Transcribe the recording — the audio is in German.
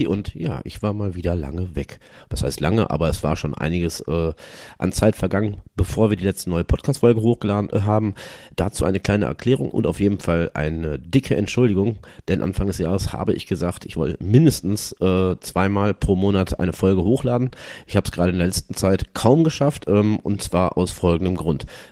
und ja, ich war mal wieder lange weg. Was heißt lange, aber es war schon einiges äh, an Zeit vergangen, bevor wir die letzte neue Podcast-Folge hochgeladen äh, haben. Dazu eine kleine Erklärung und auf jeden Fall eine dicke Entschuldigung, denn Anfang des Jahres habe ich gesagt, ich wollte mindestens äh, zweimal pro Monat eine Folge hochladen. Ich habe es gerade in der letzten Zeit kaum geschafft ähm, und zwar aus folgendem Grund.